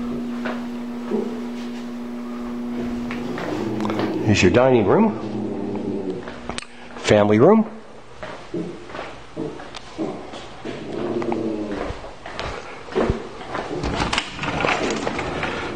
is your dining room, family room,